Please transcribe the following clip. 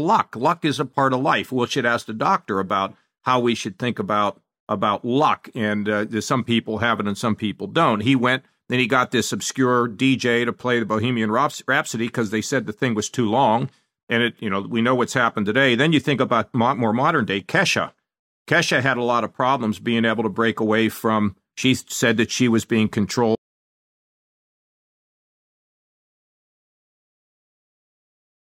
luck. Luck is a part of life. We should ask the doctor about how we should think about about luck. And uh, some people have it and some people don't. He went then he got this obscure DJ to play the Bohemian Rhapsody because they said the thing was too long. And it you know we know what's happened today. Then you think about more modern day Kesha. Kesha had a lot of problems being able to break away from she said that she was being controlled,